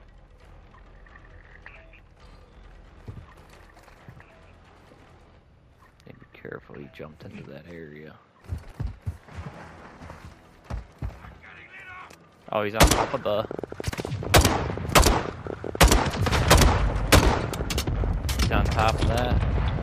Be careful, he jumped into that area. Oh, he's on top of the... He's on top of that.